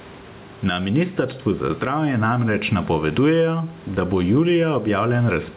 Na ministrstvu za zdravje namreč napovedujejo, da bo julija objavljen razpis